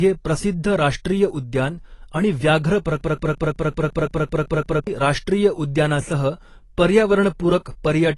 प्रसिद्ध राष्ट्रीय उद्यान आणि व्याघ्र प्रकल्प राष्ट्रीय उद्यानासह पर्यावरणपूरक